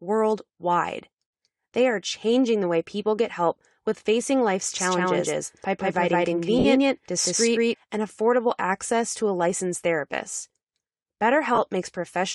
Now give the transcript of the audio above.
worldwide. They are changing the way people get help with facing life's challenges by providing convenient, discreet, and affordable access to a licensed therapist. BetterHelp makes professional